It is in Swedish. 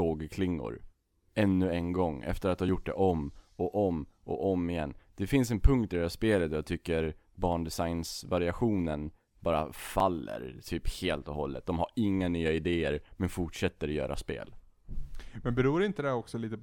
sågklingor. Ännu en gång, efter att ha gjort det om och om och om igen. Det finns en punkt i det här spelet där jag tycker barndesigns bara faller, typ helt och hållet. De har inga nya idéer, men fortsätter göra spel. Men beror inte det också lite